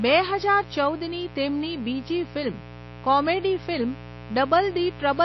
બે હજાર ચૌદની તેમની બીજી film comedy film 'double di trouble'